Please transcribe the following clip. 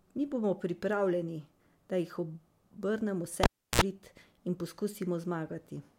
Mi bomo pripravljeni, da jih obrnemo sebi prid in poskusimo zmagati.